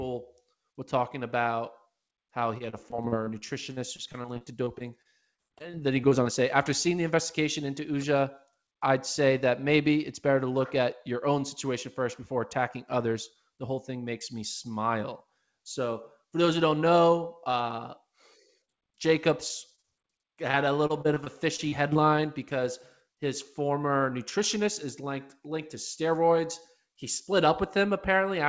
people were talking about how he had a former nutritionist who's kind of linked to doping. And then he goes on to say, after seeing the investigation into Ujah, I'd say that maybe it's better to look at your own situation first before attacking others. The whole thing makes me smile. So for those who don't know, uh, Jacobs had a little bit of a fishy headline because his former nutritionist is linked linked to steroids. He split up with him apparently